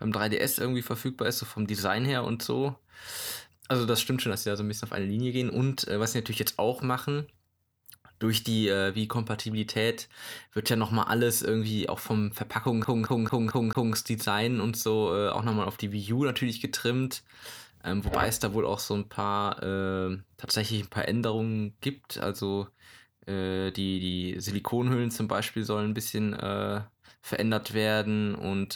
beim 3DS irgendwie verfügbar ist, so vom Design her und so. Also das stimmt schon, dass sie da so ein bisschen auf eine Linie gehen und äh, was sie natürlich jetzt auch machen, durch die äh, wie Kompatibilität wird ja nochmal alles irgendwie auch vom Verpackungsdesign und so äh, auch nochmal auf die Wii U natürlich getrimmt. Ähm, wobei es da wohl auch so ein paar äh, tatsächlich ein paar Änderungen gibt. Also äh, die, die Silikonhüllen zum Beispiel sollen ein bisschen äh, verändert werden und